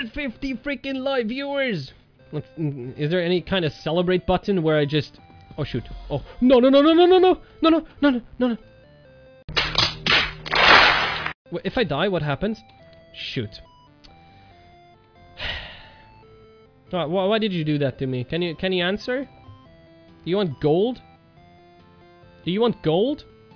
50 freaking live viewers! Like, is there any kind of celebrate button where I just... Oh, shoot. Oh, no, no, no, no, no, no, no, no, no, no, no, no, no. If I die, what happens? Shoot. why did you do that to me? Can you, can you answer? Do you want gold? Do you want gold?